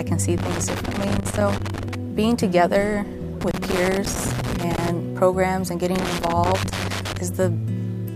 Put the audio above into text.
can see things differently and so being together with peers and programs and getting involved is the